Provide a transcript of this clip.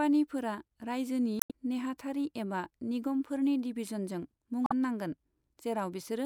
कम्पानिफोरा रायजोनि नेहाथारि एबा निगमफोरनि डिभिजनजों मुं थिसननांगोन, जेराव बिसोरो